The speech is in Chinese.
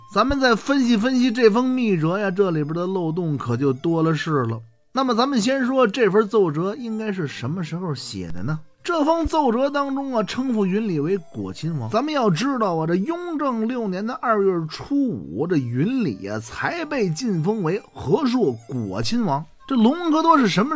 咱们再分析分析这封密折呀，这里边的漏洞可就多了是了。那么咱们先说这份奏折应该是什么时候写的呢？这封奏折当中啊，称呼云里为果亲王。咱们要知道啊，这雍正六年的二月初五，这云里啊才被晋封为和硕果亲王。这隆科多是什么